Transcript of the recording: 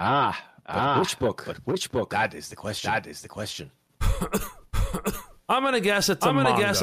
Ah, but which book? That is the question. I'm gonna guess